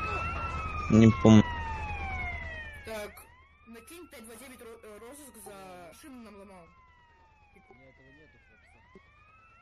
Не помню. Так, накинь 529 э, розыск за машину нам ломал. У меня этого нету, хлопца.